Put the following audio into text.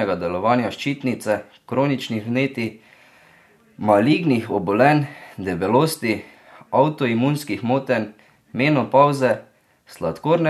delovanja ščitnice, kroničnih vnetij, malignih obolenj, debelosti, avtoimunskih motenj, menopavze, sladkorne